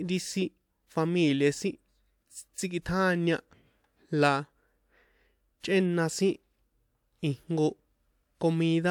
ri sin familia sin tsikitjaña la chꞌéna sin ijnko comida